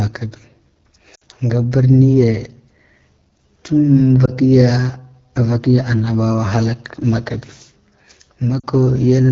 malakabi nga biriye tun ga vakye vakye annabawa halau makkabi makko yanban